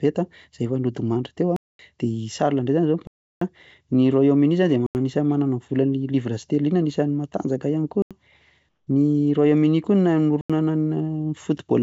izay efa nodimandry teo dia i Charles indray moa izany no an. Ny Royaume uni moa dia manana ny volany livre sterling izany anisany matanjaka ihany koa. ny Royaume uni koa no namorona ny football